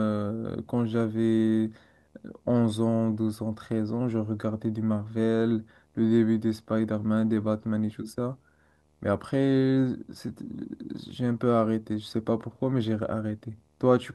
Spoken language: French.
euh, quand j'avais 11 ans, 12 ans, 13 ans, je regardais du Marvel, le début des Spider-Man, des Batman et tout ça. Mais après, c'est- j'ai un peu arrêté. Je sais pas pourquoi, mais j'ai arrêté. Toi, tu